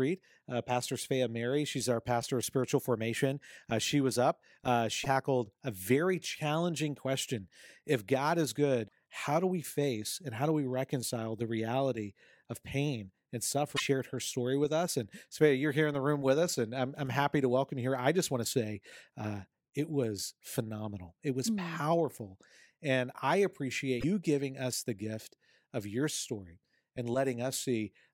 treat. Uh, pastor Svea Merry, she's our pastor of spiritual formation. Uh, she was up. Uh, she tackled a very challenging question. If God is good, how do we face and how do we reconcile the reality of pain and suffering. shared her story with us. And Svea, you're here in the room with us, and I'm, I'm happy to welcome you here. I just want to say uh, it was phenomenal, it was mm. powerful. And I appreciate you giving us the gift of your story and letting us see